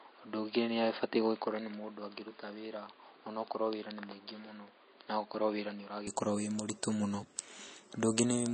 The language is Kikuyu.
Ũndũ ũngĩ nĩ abatiĩ gũkorwo nĩ mũndũ ũngĩruta wĩra ona okorwo wĩra nĩ mũingĩ mũno no ũkorwo wĩra nĩ ũragĩkorwo wĩ mũritũ mũno. Ũndũ ũngĩ nĩ